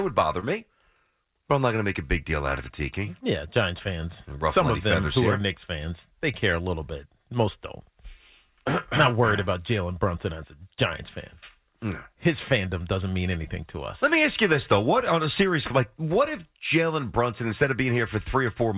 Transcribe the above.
would bother me, but I'm not going to make a big deal out of it, Tiki. Yeah, Giants fans. Some of them who here. are Knicks fans, they care a little bit. Most don't. not worried about Jalen Brunson as a Giants fan. No. His fandom doesn't mean anything to us. Let me ask you this though: What on a serious like, what if Jalen Brunson, instead of being here for three or four